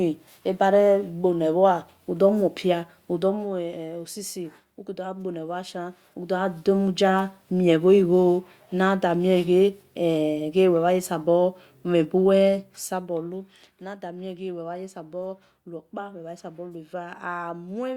ebare gbole-bho-a ror muo pia udo muo sisi uki do gha gbole bhoa shian gha dio-ga mio ebho egho na da mie ghe wel mha sbor mie ba sabor lu inel bha saba luo kpa wel bha bha sabo lue va aruo